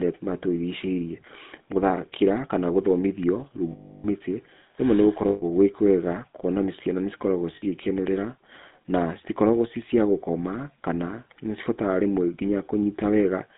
marĩa matũrigicĩirie, gũthakĩra kana gũthomithio rungu mĩtĩ rĩmwe nĩgũkoragwo gwĩ kwega kwona ciana nĩcikoragwo cigĩkenerera na citikoragwa cia gũkoma kana nĩcikoraga rĩmwe kũnyita wega